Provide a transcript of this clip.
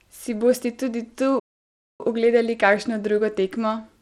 Si boste tudi tu ogledali kakšno drugo tekmo?